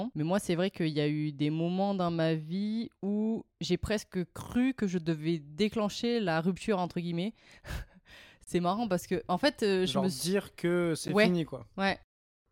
Mais moi, c'est vrai qu'il y a eu des moments dans ma vie où j'ai presque cru que je devais déclencher la rupture entre guillemets. c'est marrant parce que en fait, euh, je me dire que c'est fini quoi. Ouais.